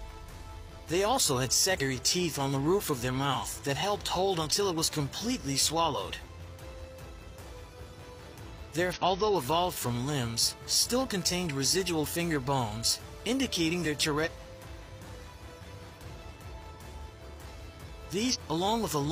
They also had secondary teeth on the roof of their mouth that helped hold onto until it was completely swallowed. Their although evolved from limbs, still contained residual finger bones, indicating their terrestrial These along with a